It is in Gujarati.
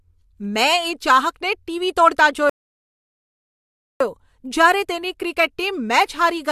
મેં એ ચાહકને ટીવી તોડતા જોયો, જ્યારે તેની ક્રિકેટ ટીમ મેચ હારી